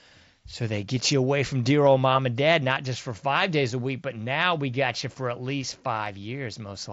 So they get you away from dear old mom and dad, not just for five days a week, but now we got you for at least five years, most